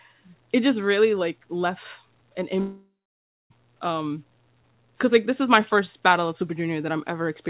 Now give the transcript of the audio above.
it just really like left an Um, because like this is my first battle of Super Junior that I'm ever